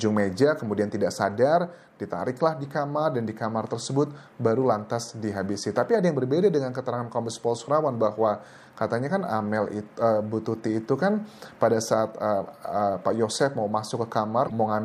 ujung meja, kemudian tidak sadar, ditariklah di kamar dan di kamar tersebut baru lantas dihabisi. Tapi ada yang berbeda dengan keterangan Kombes Pol Surawan bahwa katanya kan Amel itu uh, eh, Bututi itu kan pada saat uh, uh, Pak Yosef mau masuk ke kamar mau